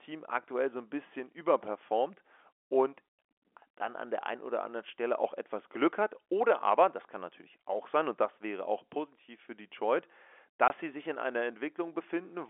Team aktuell so ein bisschen überperformt und dann an der einen oder anderen Stelle auch etwas Glück hat. Oder aber, das kann natürlich auch sein und das wäre auch positiv für Detroit, dass sie sich in einer Entwicklung befinden,